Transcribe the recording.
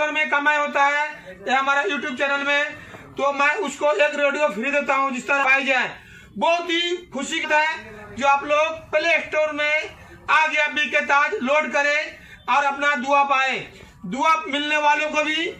store में कमाई होता है या हमारा यूट्यूब चैनल में तो मैं उसको एक रेडियो फ्री देता हूँ जिस तरह अपाई है बहुत ही खुशी की है जो आप लोग प्ले स्टोर में आ गया बी के ताज लोड करें और अपना दुआ पाए दुआ मिलने वालों को भी